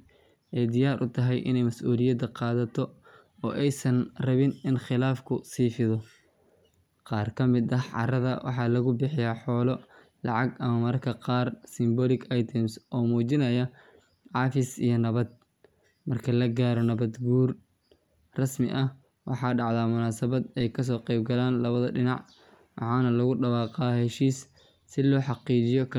ey diyaar utahy ini masuuliyada qaadhato oo ey San rabin in qilaafu sii fidho. Qaar kamid ah caradha waxaa lagubixiya xoolo lacag ama mararka qaar symbolic items oo muujinaya cafis iyo nabad. Marka lagaaro nabad guur rasmi ah waxaa dacda munaasabada ey kasooqeyb galaan labada dinac waxana lagudawaqaa heshiis si loo xaqiijiyi